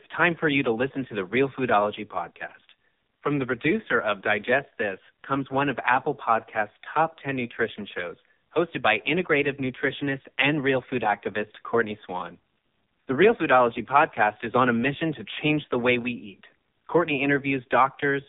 time for you to listen to the Real Foodology podcast. From the producer of Digest This comes one of Apple Podcast's top 10 nutrition shows, hosted by integrative nutritionist and real food activist Courtney Swan. The Real Foodology podcast is on a mission to change the way we eat. Courtney interviews doctors,